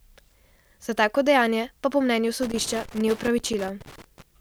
Za tako dejanje pa po mnenju sodišča ni opravičila.